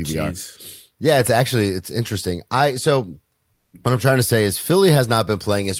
QBR. Jeez. Yeah, it's actually it's interesting. I so what I'm trying to say is Philly has not been playing as